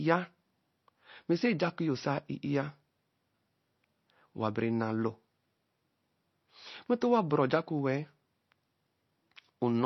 Mɛ sɛ ojaku yo sa i-ia. owa bere na-lɔ. Wɛ towa bura ojaku wɛ-ɛ. o’nɔ,